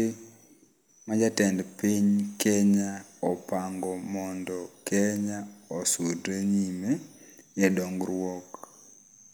ma jatend piny Kenya opango mondo Kenya osudre nyime e dongruok